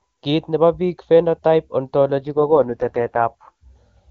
Kit nebo bik Phenotypeontology kokonu tetet ab